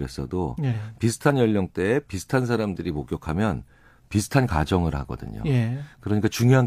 했어도 네. 비슷한 연령대에 비슷한 사람들이 목격하면 비슷한 가정을 하거든요. 예. 그러니까 중요한